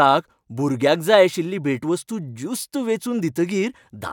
भुरग्याक जाय आशिल्ली भेटवस्तू ज्युस्त वेंचून दितकीर